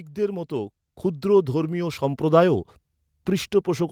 আজিবিকদের মতো ক্ষুদ্র ধর্মীয় সম্প্রদায়ও পৃষ্ঠপোষকতা